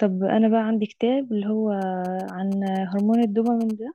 طب انا بقى عندي كتاب اللي هو عن هرمون الدوبامين ده